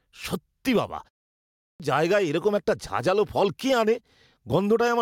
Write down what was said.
সত্যি বাবা, জায়গায় এরকম একটা ঝাঁঝালো ফল কে আনে? গন্ধটায় আমার